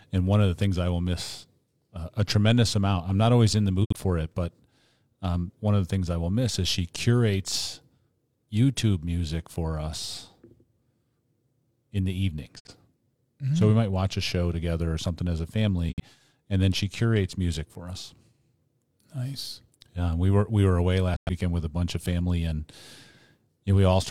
And one of the things I will miss uh, a tremendous amount. I'm not always in the mood for it, but um, one of the things I will miss is she curates YouTube music for us in the evenings. Mm-hmm. So we might watch a show together or something as a family, and then she curates music for us. Nice. Yeah, we were we were away last weekend with a bunch of family, and you know, we all